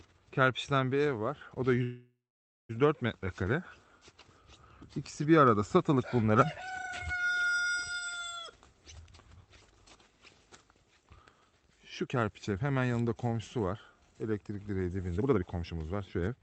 kerpiçten bir ev var. O da 104 metrekare. İkisi bir arada satılık bunlara. Şu kerpiç ev. Hemen yanında komşusu var. Elektrik direği dibinde. Burada da bir komşumuz var. Şu ev.